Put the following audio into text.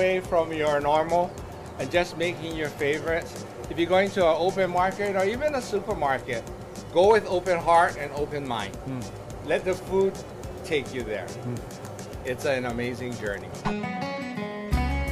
away from your normal and just making your favorites, if you're going to an open market or even a supermarket, go with open heart and open mind. Mm. Let the food take you there. It's an amazing journey.